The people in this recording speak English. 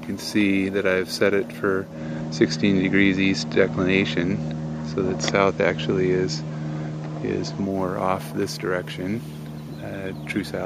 can see that I've set it for 16 degrees east declination, so that south actually is is more off this direction, uh, true south.